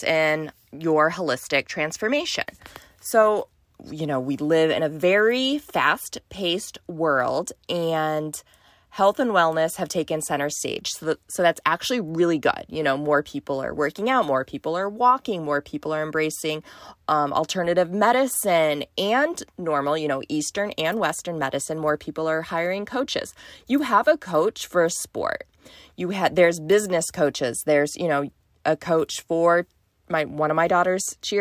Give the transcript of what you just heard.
in your holistic transformation. So, you know, we live in a very fast paced world and health and wellness have taken center stage. So, so that's actually really good. You know, more people are working out, more people are walking, more people are embracing um, alternative medicine and normal, you know, Eastern and Western medicine. More people are hiring coaches. You have a coach for a sport. You had there's business coaches. There's you know a coach for my one of my daughters